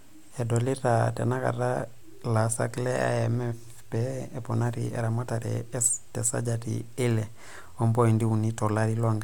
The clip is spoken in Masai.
"Edolita tenakata ilaasak le IMF pee eponari eramatare te sajati eile opointi uni to larii